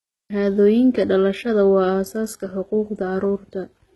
Shahaadooyinka dhalashada waa aasaaska xuquuqda carruurta.